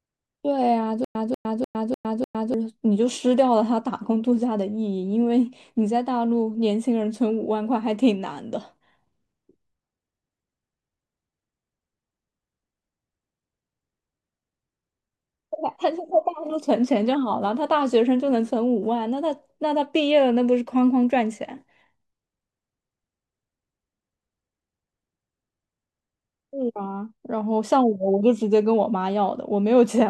对啊，就你就失掉了他打工度假的意义，因为你在大陆年轻人存五万块还挺难的，对吧他就在大陆存钱就好了，他大学生就能存五万，那他那他毕业了那不是哐哐赚钱？是啊，然后像我，我就直接跟我妈要的，我没有钱，